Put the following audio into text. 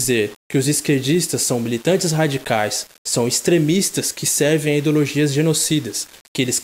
dizer que os esquerdistas são militantes radicais, são extremistas que servem a ideologias genocidas, que eles